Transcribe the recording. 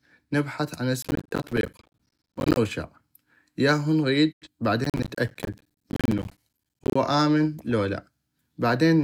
نبحث عن اسم التطبيق ونغشع ياهو نغيد بعدين نتاكد منو هو امن لو لا بعدين